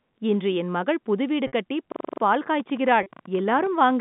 இன்று என் மகள் புது வீடு கட்டி பால் காய்ச்சுகிறாள். எல்லாரும் வாங்க.